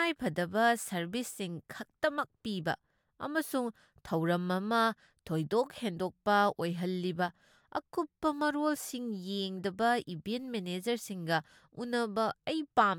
ꯇꯉꯥꯏꯐꯗꯕ ꯁꯔꯕꯤꯁꯁꯤꯡ ꯈꯛꯇꯃꯛ ꯄꯤꯕ ꯑꯃꯁꯨꯡ ꯊꯧꯔꯝ ꯑꯃ ꯊꯣꯏꯗꯣꯛꯍꯦꯟꯗꯣꯛꯄ ꯑꯣꯏꯍꯜꯂꯤꯕ ꯑꯀꯨꯞꯄ ꯃꯔꯣꯜꯁꯤꯡ ꯌꯦꯡꯗꯕ ꯏꯚꯦꯟꯠ ꯃꯦꯅꯦꯖꯔꯁꯤꯡꯒ ꯎꯅꯕ ꯑꯩ ꯄꯥꯝꯗꯦ꯫